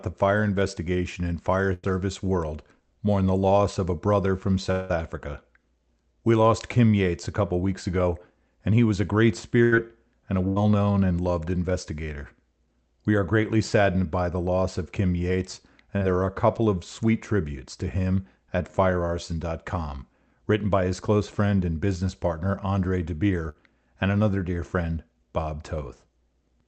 the fire investigation and fire service world mourn the loss of a brother from South Africa. We lost Kim Yates a couple weeks ago, and he was a great spirit and a well known and loved investigator. We are greatly saddened by the loss of Kim Yates, and there are a couple of sweet tributes to him at firearson.com, written by his close friend and business partner Andre De Beer and another dear friend, Bob Toth.